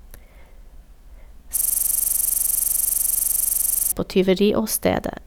på tyveriåstedet